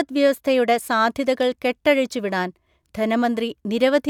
സമ്പദ്വ്യവസ്ഥയുടെ സാധ്യതകള്‍ കെട്ടഴിച്ചുവിടാന്‍ ധനമന്ത്രി നിരവധി